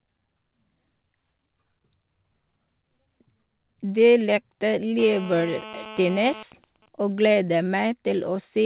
De likte Libertines, og gledet meg til å se